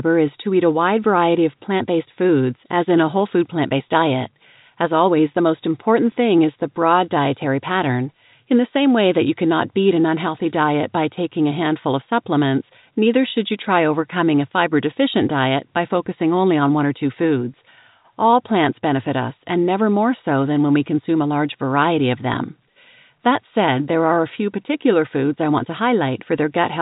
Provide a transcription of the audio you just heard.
is to eat a wide variety of plant based foods, as in a whole food plant based diet. As always, the most important thing is the broad dietary pattern. In the same way that you cannot beat an unhealthy diet by taking a handful of supplements, neither should you try overcoming a fiber deficient diet by focusing only on one or two foods. All plants benefit us, and never more so than when we consume a large variety of them. That said, there are a few particular foods I want to highlight for their gut